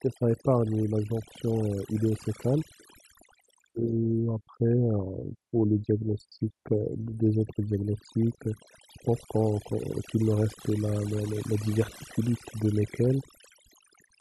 ça épargne la jonction euh, idéocécale. Euh, après, euh, pour le diagnostic, euh, des autres diagnostics, euh, je pense qu'on- qu'on- qu'il nous reste la, la- la- la diverticulite de Meckel,